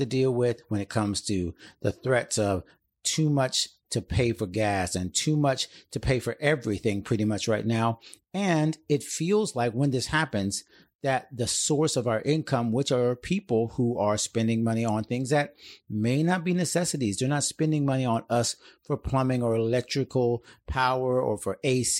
to deal with when it comes to the threats of too much to pay for gas and too much to pay for everything pretty much right now. And it feels like when this happens, that the source of our income, which are people who are spending money on things that may not be necessities. They're not spending money on us for plumbing or electrical power or for AC